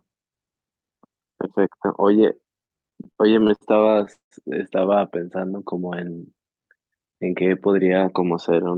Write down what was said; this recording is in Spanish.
perfecto. Oye, oye, me estabas, estaba pensando como en, en qué podría como ser